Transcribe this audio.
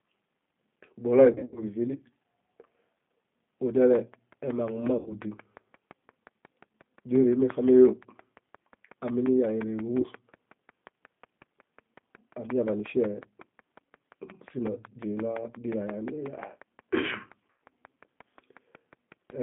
buloe búvivili ediale emaŋuma buduñ dére mexalelob aminiyae éreeluḃus añaḃaniŝe momusimo źina diyaya źiniyae